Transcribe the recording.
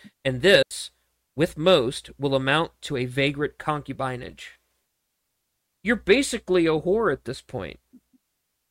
and this, with most, will amount to a vagrant concubinage. You're basically a whore at this point.